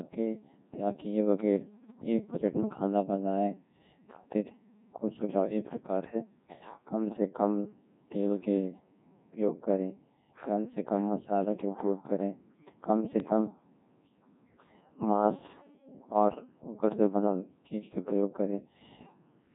के त्याग किए बगैर खाना बनाए के तरीका ये प्रकार है। कम मसालेदार और कम मांस वाला सब्जी खाना चाहिए।